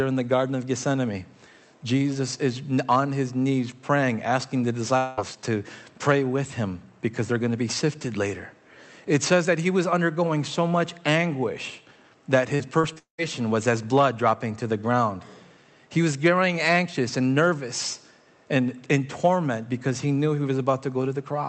during the Garden of Gethsemane. Jesus is on his knees praying, asking the disciples to pray with him because they're going to be sifted later. It says that he was undergoing so much anguish that his perspiration was as blood dropping to the ground. He was growing anxious and nervous and in torment because he knew he was about to go to the cross.